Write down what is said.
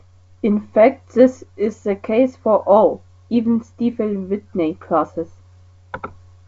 In fact this is the case for all even Stiefel-Whitney classes.